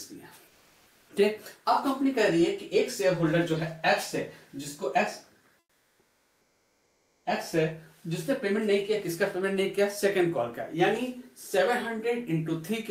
की है ठीक अब कंपनी कह रही है कि एक शेयर होल्डर जो है एक्स है जिसको एक्स एक्स है जिसने पेमेंट नहीं किया किसका पेमेंट नहीं किया सेकंड कॉल का यानी 700 हंड्रेड इंटू थ्री के